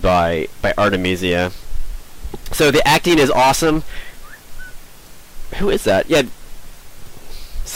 by by Artemisia. So the acting is awesome. Who is that? Yeah.